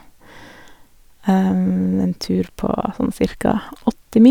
En tur på sånn cirka åtti